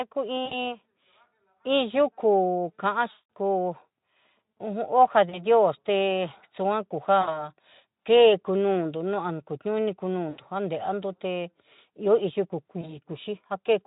kú iin- iin yukú kan xhikó uj hojá dios té xuan kú njan ké kunundú no'a kutiondé kuninondó ja né andoté iihó yukú kuii kuchí já ke